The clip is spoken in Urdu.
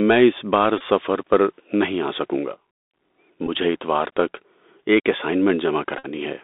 میں اس بار سفر پر نہیں آ سکوں گا۔ مجھے اتوار تک ایک اسائنمنٹ جمع کرانی ہے۔